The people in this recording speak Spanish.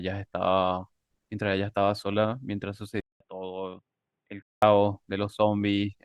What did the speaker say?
ella estaba, mientras ella estaba sola, mientras sucedía todo el caos de los zombies,